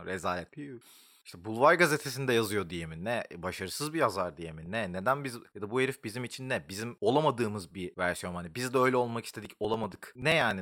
Rezalet. Piyu. İşte Bulvar gazetesinde yazıyor diye mi ne e, başarısız bir yazar diye mi ne neden biz ya da bu herif bizim için ne bizim olamadığımız bir versiyon hani biz de öyle olmak istedik olamadık ne yani